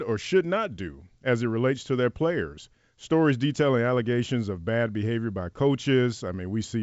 or should not do as it relates to their players. Stories detailing allegations of bad behavior by coaches. I mean, we see